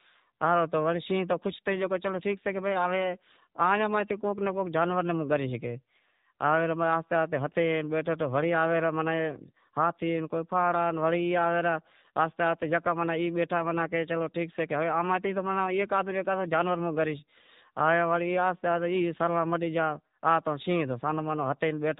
آں رو تو شینہں وڑے خوش تھئ گیو کہ بیزا جانور اویں رہیا، کو ہاتھی کو شوں کو شوں چلو ٹھیک سئے کہ بھائی آویں تو کوہک ناں کوہک جانور ناں تو ہوں گریش۔ وڑی آویں رہا کو ہاتھی کو پھاڑا کہ کوئی آہستے آہستے یکا ماناں کی ای بیٹھا کہ ماناں چلو ٹھیک سے ہوے کہ ہیک آدو جانور ناں تو ہوں گریش، آیا ماناں آہستے آہستے ای سرواں مٹی گیا ماناں شینہں تو بیٹھو